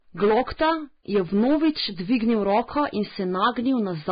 Glokta je vnovič dvignil roko in se nagnil nazaj